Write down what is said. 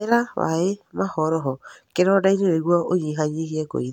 Hũthĩra maĩ mahoroho kĩronda-inĩ nĩguo ũnyihanyihie kũina.